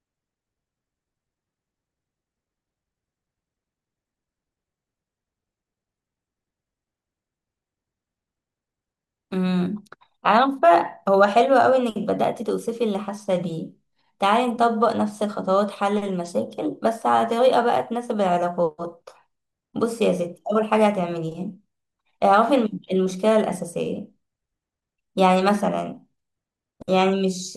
مم. عارفة هو حلو قوي إنك بدأتي توصفي اللي حاسة بيه تعالي نطبق نفس الخطوات حل المشاكل بس على طريقة بقى تناسب العلاقات بصي يا ستي أول حاجة هتعمليها اعرفي الم- المشكلة الأساسية يعني مثلا يعني مش